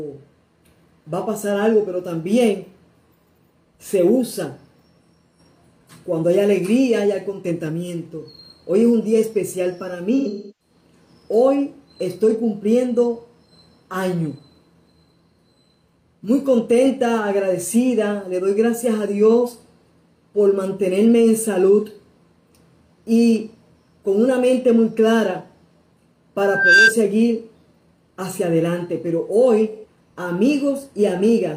va a pasar algo, pero también se usa cuando hay alegría y hay contentamiento. Hoy es un día especial para mí. Hoy estoy cumpliendo año. Muy contenta, agradecida, le doy gracias a Dios por mantenerme en salud y con una mente muy clara para poder seguir hacia adelante. Pero hoy, amigos y amigas